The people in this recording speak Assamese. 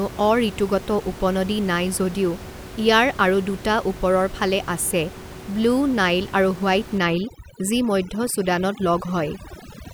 অ-ঋতুগত উপনদী নাই যদিও ইয়াৰ আৰু দুটা ওপৰৰ ফালে আছে ব্লু নাইল আৰু হোৱাইট নাইল যি মধ্য চুদানত লগ হয়।